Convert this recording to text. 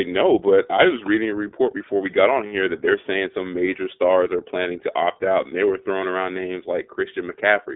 no, but I was reading a report before we got on here that they're saying some major stars are planning to opt out and they were throwing around names like Christian McCaffrey.